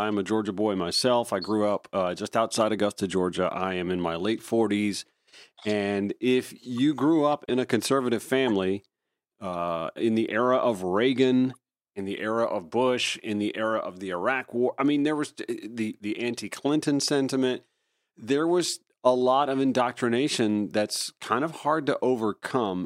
I am a Georgia boy myself. I grew up uh, just outside Augusta, Georgia. I am in my late 40s. And if you grew up in a conservative family, uh, in the era of Reagan, in the era of Bush, in the era of the Iraq War. I mean, there was the the anti Clinton sentiment. There was a lot of indoctrination that's kind of hard to overcome.